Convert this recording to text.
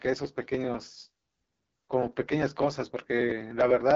que esos pequeños como pequeñas cosas, porque la verdad,